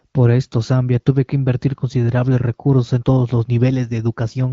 Por esto, Zambia tuve que invertir considerables recursos en todos los niveles de educación.